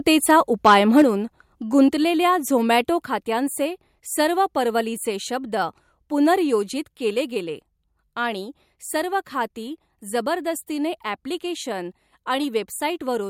उपाय म्हणून, गुंतलेल्या झोमॅटो खात्यांचे सर्व परवलीचे शब्द पुनर्योजित केले गेले आणि सर्व खाती जबरदस्तीने ऍप्लिकेशन आणि वेबसाइटवरून